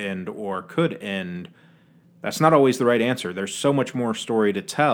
end or could end, that's not always the right answer. There's so much more story to tell.